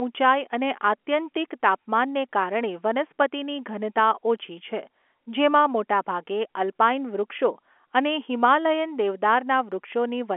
ઉંચાઈ અને આત્યંતિક તાપમાનને કારણે વનસ્પતિની ઘનતા ઓછી છે, જેમાં મોટાભાગે અલ્પાઇન વૃક્ષો અને હિમાલયન દેવદારના વૃક્ષોની